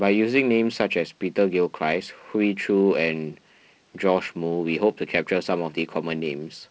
by using names such as Peter Gilchrist Hoey Choo and Joash Moo we hope to capture some of the common names